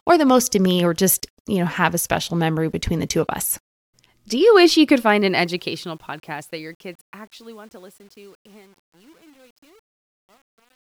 or the most to me or just, you know, have a special memory between the two of us. Do you wish you could find an educational podcast that your kids actually want to listen to and you enjoy too? Well, you're in